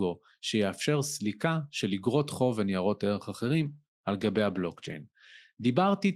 שיאפשר סליקה של אגרות חוב וניירות ערך אחרים על גבי הבלוקצ'יין. דיברתי